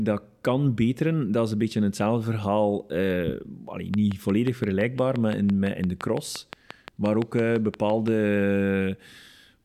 dat kan beteren. Dat is een beetje hetzelfde verhaal, eh, allee, niet volledig vergelijkbaar maar in, in de cross, maar ook eh, bepaalde...